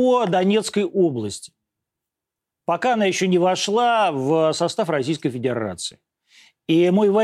по Донецкой области, пока она еще не вошла в состав Российской Федерации. И мой